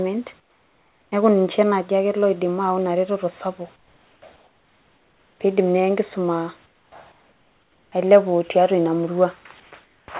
government neaku ninje naji ake oidim ina retoto sapuk peidim naa enkisuma ailepu tiatua ina murua